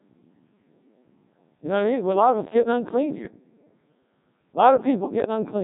You know what I mean? a lot of us getting unclean here. A lot of people getting unclean.